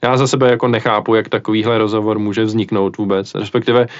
já za sebe jako nechápu, jak takovýhle rozhovor může vzniknout vůbec. Respektive